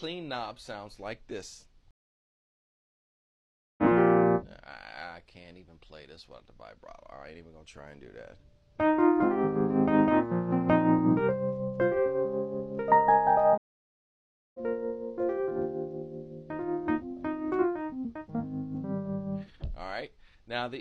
clean knob sounds like this. I can't even play this without the vibrato. I ain't even gonna try and do that. Alright, now the